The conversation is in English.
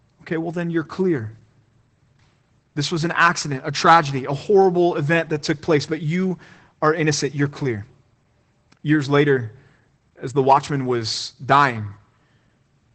Okay, well, then you're clear. This was an accident, a tragedy, a horrible event that took place, but you are innocent. You're clear. Years later, as the watchman was dying,